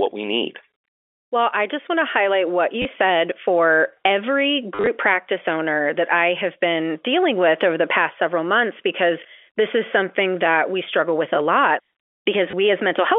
what we need well, I just want to highlight what you said for every group practice owner that I have been dealing with over the past several months, because this is something that we struggle with a lot. Because we as mental health